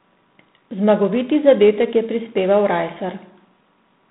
Zmagoviti zadetek je prispeval Rajsar.